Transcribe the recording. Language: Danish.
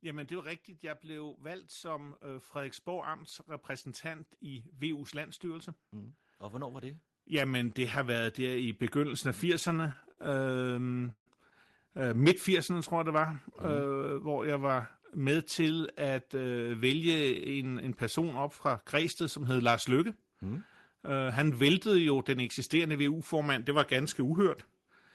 Jamen, det er jo rigtigt. Jeg blev valgt som øh, Frederiksborg Amts repræsentant i VU's landstyrelse. Mm. Og hvornår var det? Jamen, det har været der i begyndelsen af 80'erne. Øhm, øh, midt 80'erne, tror jeg det var, mm. øh, hvor jeg var med til at øh, vælge en, en person op fra Græsted, som hed Lars Lykke. Mm. Øh, han væltede jo den eksisterende VU-formand, det var ganske uhørt.